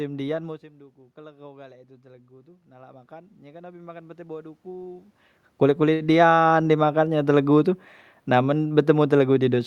dian musim duku kelegho gale telegu tu nak la makan, ye kan hobi makan pete bawah duku, kulit- kulit dian, di makan nye telegu tu, nah men betemu telegu di doson